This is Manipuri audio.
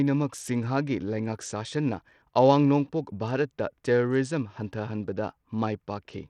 ꯑꯣꯏꯅꯃꯛ ꯁꯤꯡꯍꯒꯤ ꯂꯩꯉꯥꯛ ꯁꯥꯁꯟꯅ ꯑꯋꯥꯡ ꯅꯣꯡꯄꯣꯛ ꯚꯥꯔꯠꯇ ꯇꯦꯔꯣꯔꯤꯖꯝ ꯍꯟꯊꯍꯟꯕꯗ ꯃꯥꯏ ꯄꯥꯛꯈꯤ꯫